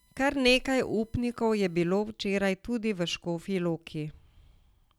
Kar nekaj upnikov je bilo včeraj tudi v Škofji Loki.